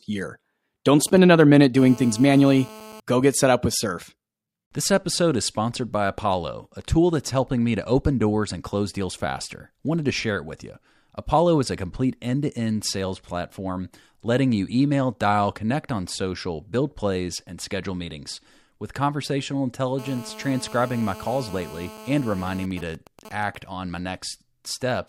year. Don't spend another minute doing things manually. Go get set up with Surfe. This episode is sponsored by Apollo, a tool that's helping me to open doors and close deals faster. Wanted to share it with you. Apollo is a complete end to end sales platform, letting you email, dial, connect on social, build plays, and schedule meetings. With conversational intelligence transcribing my calls lately and reminding me to act on my next steps